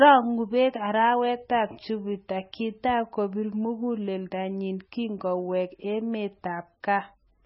Rang'u peek arawetap Jupiter, kitai kopiir muguleldonyi kingoweek emetapgaa